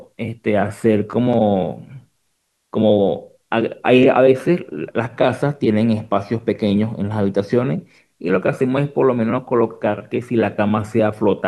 este, hacer como como a- hay a veces las casas tienen espacios pequeños en las habitaciones y lo que hacemos es por lo menos colocar que si la cama sea